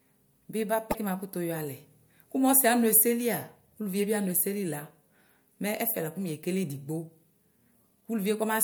bi bapɛ ki makʋtʋ yɔalɛ kʋmʋ ɔsiɛ anʋ ɛsɛlia ʋlʋvie bi anʋ esɛli la, mɛ ɛfɛla kʋ miekele edigbo kʋ ʋlʋvie kɔmasɛ